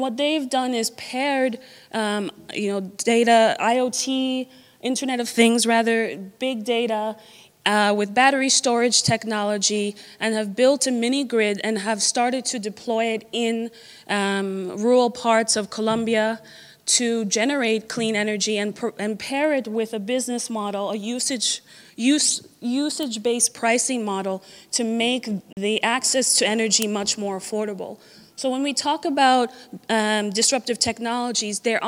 what they've done is paired, um, you know, data, IoT, Internet of Things, rather, big data, uh, with battery storage technology and have built a mini grid and have started to deploy it in um, rural parts of Colombia to generate clean energy and, and pair it with a business model, a usage use, usage based pricing model to make the access to energy much more affordable. So when we talk about um, disruptive technologies, there